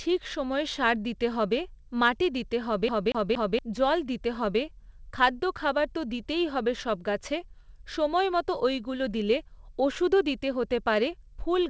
ঠিক সময়ে সার দিতে হবে, মাটি দিতে হবে, জল দিতে হবে, খাদ্য খাবার তো দিতেই হবে সব গাছে, সময় মতো ঐগুলো দিলে ওষুধও দিতে হতে পারে ফুল